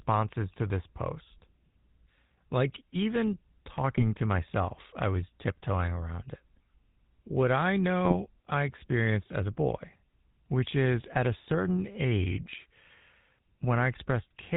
responses to this post. Like, even talking to myself, I was tiptoeing around it. What I know I experienced as a boy, which is at a certain age, when I expressed